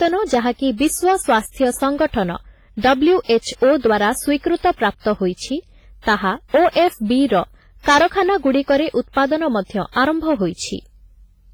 ଯାହାକି ବିଶ୍ୱ ସ୍ୱାସ୍ଥ୍ୟ ସଂଗଠନ ଡବ୍ଲ୍ୟୁ.ଏଚ୍‌.ଓ. ଦ୍ଵାରା ସ୍ୱୀକୃତ ପ୍ରାପ୍ତ ହୋଇଛି, ତାହା ଓ.ଏଫ୍‌.ବି.ର କାରଖାନାଗୁଡ଼ିକରେ ଉତ୍ପାଦନ ମଧ୍ୟ ଆରମ୍ଭ ହୋଇଛି ।